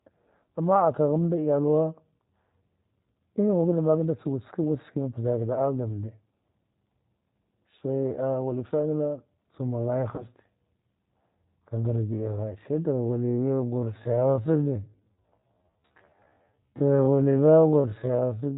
ama aka ghmnda uyalwa ngthwa ka da maknd chuwud ska wus skima pzak da ai damnde sghi a ghulib sana kna juma ghaya haste kagur gi’a ghaya siɗghi shullibe ikwa gur sail sage dghi ghulibe gur sail sage